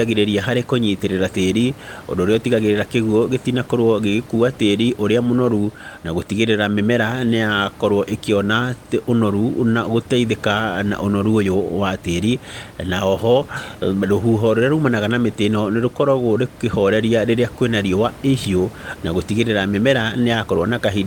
ĩteithagĩrĩria harĩ kũnyitĩrĩra tĩri, ũndũ ũrĩa ũtigagĩrĩra kĩguũ gĩtinakorwo gĩgĩkuua tĩri ũrĩa mũnoru, na gũtigĩrĩra mĩmera nĩ yakorwo ĩkĩona ũnoru na gũteithĩka na ũnoru ũyũ wa tĩri. Na oho, rũhuho rũrĩa rumanaga na mĩtĩ ĩno nĩ rũkoragwo rũkĩhoreria rĩrĩa kwĩna riũa ihiũ, na gũtigĩrĩra mĩmera nĩ yakorwo na kahinda